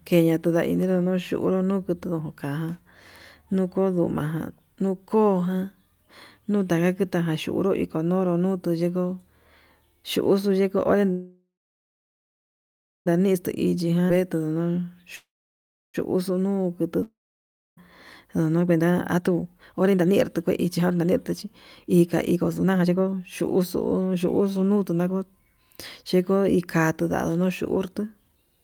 keña tundaini yuxunru nukutu ka'a nunguu nduma ján nuu kojan nundaka kenraka nuxhunru ndiko onunru yu tuyeko yuxhu neko onre nanixte'í iyigan vetu ndujun yujun nutu, ndono keunta otuu onren nandii tukuei ichijan naneti ichijan nunan ndandeko, xuu yuxu nuu tunako yeko ikatuu ndau yono xhutu.